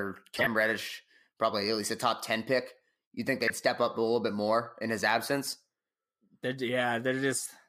or Cam Reddish, probably at least a top 10 pick. You think they'd step up a little bit more in his absence? They're, yeah, they're just.